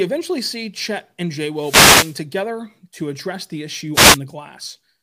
eventually see Chet and J Will playing together to address the issue on the glass?